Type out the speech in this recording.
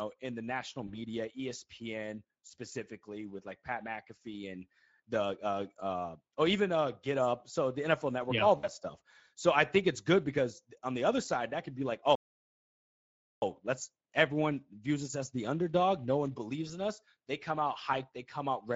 know, in the national media, ESPN specifically, with like Pat McAfee and the uh uh or even uh get up so the NFL network yeah. all that stuff so i think it's good because on the other side that could be like oh let's everyone views us as the underdog. No one believes in us. They come out hyped. They come out